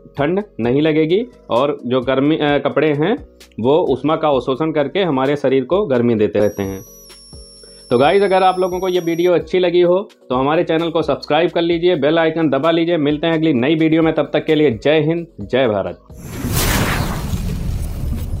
ठंड नहीं लगेगी और जो गर्मी कपड़े हैं वो उष्मा का अवशोषण करके हमारे शरीर को गर्मी देते रहते हैं तो गाइज़ अगर आप लोगों को ये वीडियो अच्छी लगी हो तो हमारे चैनल को सब्सक्राइब कर लीजिए बेल आइकन दबा लीजिए मिलते हैं अगली नई वीडियो में तब तक के लिए जय हिंद जय भारत